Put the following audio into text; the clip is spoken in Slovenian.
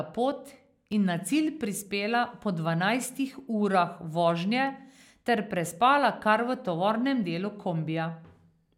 pot in na cilj prispela po dvanajstih urah vožnje ter prespala kar v tovornem delu kombija.